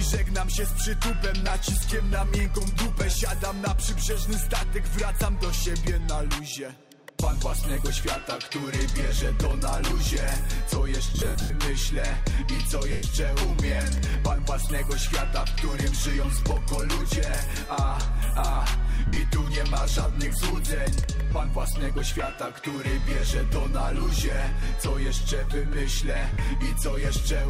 I żegnam się z przytupem, naciskiem na miękką dupę Siadam na przybrzeżny statek, wracam do siebie na luzie Pan własnego świata, który bierze to na luzie Co jeszcze wymyślę i co jeszcze umiem Pan własnego świata, w którym żyją spoko ludzie A, a, i tu nie ma żadnych złudzeń Pan własnego świata, który bierze to na luzie Co jeszcze wymyślę i co jeszcze